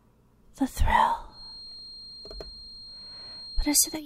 the thrill. What is it that